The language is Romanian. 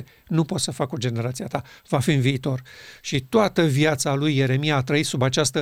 nu poți să fac cu generația ta, va fi în viitor. Și toată viața lui Ieremia a trăit sub această